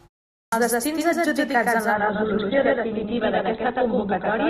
Els destins adjudicats en la resolució definitiva d'aquesta convocatòria